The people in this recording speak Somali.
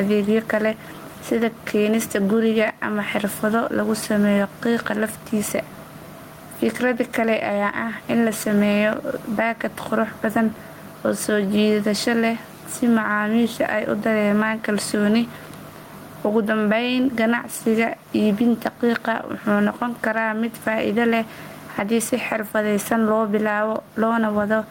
adeegyo kale sida keenista guriga ama xirfado lagu sameeyo qiiqa laftiisa. Fikrad kale ayaa ah in la sameeyo baakad qurux badan oo soo jiidasho leh si macaamiisha ay u dareemaan kalsooni. Ugu dambayn, ganacsiga iibinta qiiqa wuxuu noqon karaa mid faa’iido leh haddii si xirfadeysan loo bilaabo loona wado